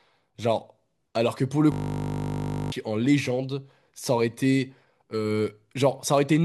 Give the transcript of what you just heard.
Genre, alors que pour le parti en légende. Ça aurait été. euh, genre, ça aurait été